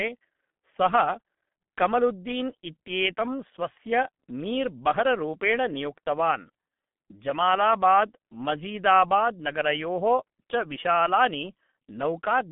सः कमलुद्दीन् इत्येतं स्वस्य मीर् बहररूपेण नियुक्तवान्, जमालाबाद् मजीदाबाद्नगरयोः च विशालानि नौकागृहाणि